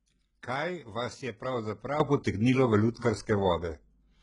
Kaj vas je pravzaprav potegnilo v lutkarske vode?